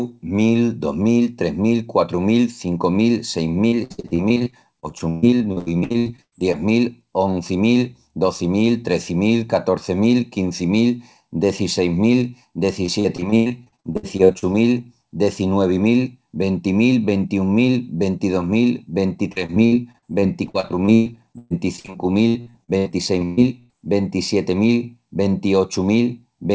mil, dos mil, tres mil, quatru mil, cincu mil, seis mil, sieti mil, ochu mil, nuevi mil, dies mil, onzi mil, dozi mil, trezi mil, catorzi mil, quinzi mil, dezisseis mil, dezissieti mil, deziochu mil, dezinuevi mil, venti mil, ventiún mil, ventidós mil, ventitrés mil, ventiquatru mil, venticincu mil, ventiseis mil, ventisieti mil, ventiochu mil,